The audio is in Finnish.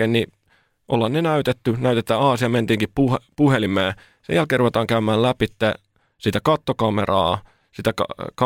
niin ollaan ne näytetty, näytetään Aasia, mentiinkin puh- puhelimeen. Sen jälkeen ruvetaan käymään läpi sitä kattokameraa, sitä ka-